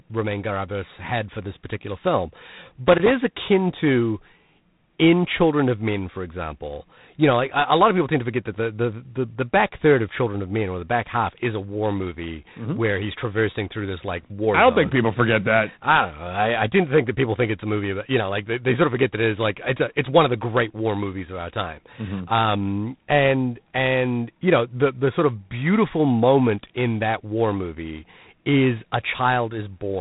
romain gavras had for this particular film but it is akin to in Children of Men, for example, you know, like a lot of people tend to forget that the the the, the back third of Children of Men, or the back half, is a war movie mm-hmm. where he's traversing through this like war. I don't zone. think people forget that. I don't know. I, I didn't think that people think it's a movie about you know, like they, they sort of forget that it is like it's a, it's one of the great war movies of our time. Mm-hmm. Um, and and you know the the sort of beautiful moment in that war movie is a child is born